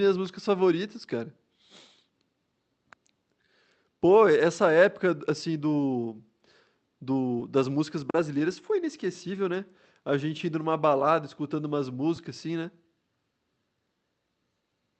minhas músicas favoritas, cara. Pô, essa época, assim, do, do, das músicas brasileiras foi inesquecível, né? A gente indo numa balada, escutando umas músicas, assim, né?